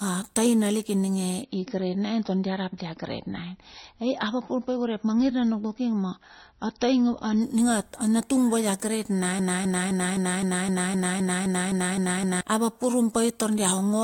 pai tar dia ongor